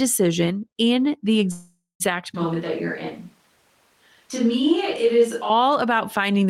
decision in the exact moment that you're in to me, it is all about finding